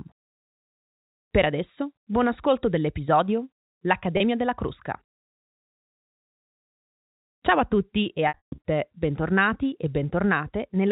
Per adesso, buon ascolto dell'episodio L'Accademia della Crusca. Ciao a tutti e a tutte, bentornati e bentornate nella